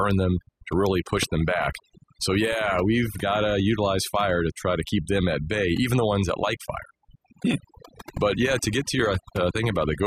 them to really push them back. So yeah, we've got to utilize fire to try to keep them at bay, even the ones that like fire. Hmm. But yeah, to get to your uh, uh, thing about the